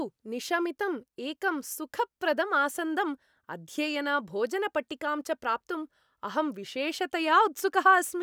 निशमितम् एकं सुखप्रदं आसन्दं, अध्ययनभोजनपट्टिकां च प्राप्तुम् अहम् विशेषतया उत्सुकः अस्मि।